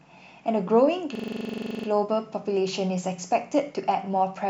and a growing global population is expected to add more